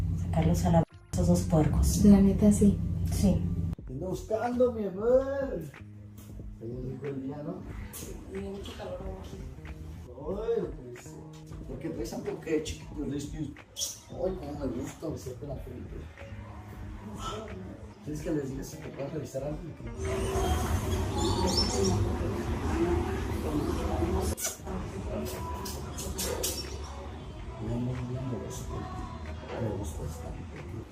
Sacarlos a la esos dos puercos. La neta sí. Sí. Ando buscando, mi amor. rico el día, ¿no? Tiene mucho calor, Ay, porque un que que. ¡Ay, cómo me gusta la frente. Tienes que les que puedas revisar algo.